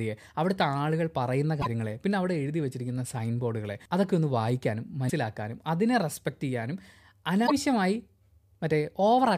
അവിടുത്തെ ആളുകൾ പറയുന്ന കാര്യങ്ങളെ പിന്നെ അവിടെ എഴുതി വെച്ചിരിക്കുന്ന സൈൻ ബോർഡുകളെ അതൊക്കെ ഒന്ന് വായിക്കാനും മനസ്സിലാക്കാനും അതിനെ റെസ്പെക്റ്റ് ചെയ്യാനും അനാവശ്യമായി മറ്റേ